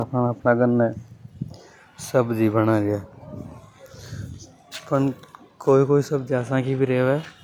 आपन अफने गन्ने सब्ज़ी बना रिया पन कई कोई सब्जियां आसा की भी रेवे